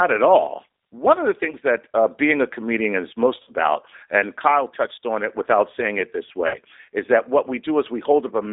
at all. One of the things that uh, being a comedian is most about, and Kyle touched on it without saying it this way, is that what we do is we hold up a